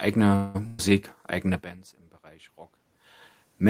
eigene Musik, eigene Bands im Bereich Rock,